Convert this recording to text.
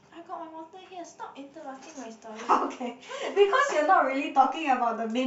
I got my water here stop interrupting my story trying to think